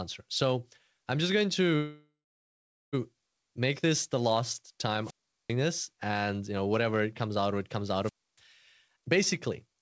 answer. So I'm just going to make this the last time this, and you know whatever it comes out of it comes out Basically,